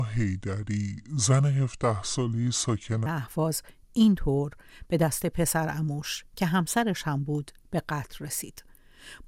هیدری زن 17 ساله ساکن اهواز اینطور به دست پسر اموش که همسرش هم بود به قتل رسید.